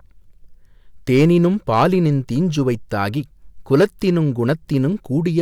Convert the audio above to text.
தேனினும் பாலினுந் தீஞ்சுவைத் தாகிக் குலத்தினுங் குணத்தினுங் கூடிய